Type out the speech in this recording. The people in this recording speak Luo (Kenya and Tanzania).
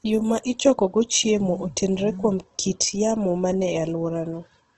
Yo ma ichokogo chiemo otenore kuom kit yamo ma ni e alworano.